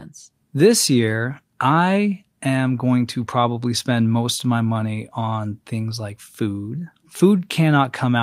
This year, I am going to probably spend most of my money on things like food. Food cannot come